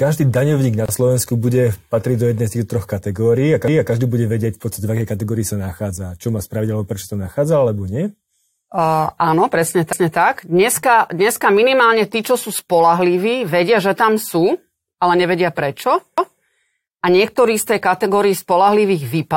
každý daňovník na Slovensku bude patriť do jednej z tých troch kategórií a každý bude vedieť v podstate, v akej kategórii sa nachádza. Čo má spraviť, alebo prečo sa nachádza, alebo nie? Uh, áno, presne tak. Dneska, dneska minimálne tí, čo sú spolahliví, vedia, že tam sú, ale nevedia prečo a niektorí z tej kategórii spolahlivých vypadnú